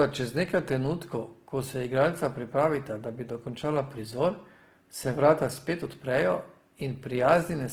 čez nekaj trenutkov, ko se igralca pripravita, da bi dokončala prizor, se vrata spet odprejo in prijazni